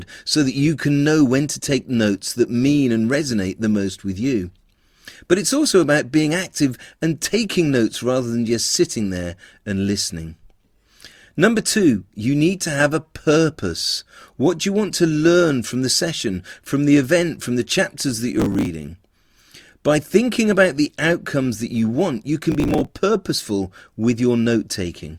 so that you can know when to take notes that mean and resonate the most with you. But it's also about being active and taking notes rather than just sitting there and listening. Number two, you need to have a purpose. What do you want to learn from the session, from the event, from the chapters that you're reading? By thinking about the outcomes that you want, you can be more purposeful with your note taking.